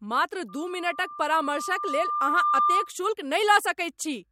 मात्र दू मिनटक परामर्शक लेल अहाँ एतेक शुल्क नहि लऽ सकैत छी !